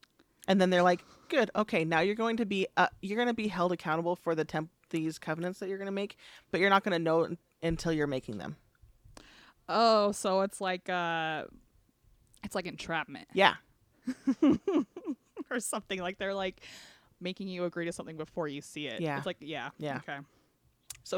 And then they're like, "Good, okay. Now you're going to be uh, you're going to be held accountable for the temp these covenants that you're going to make, but you're not going to know until you're making them." Oh, so it's like uh, it's like entrapment. Yeah. or something. Like they're like making you agree to something before you see it. Yeah. It's like, yeah. Yeah. Okay. So